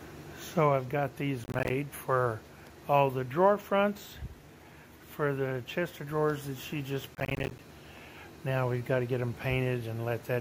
So I've got these made for all the drawer fronts, for the chest of drawers that she just painted. Now we've got to get them painted and let that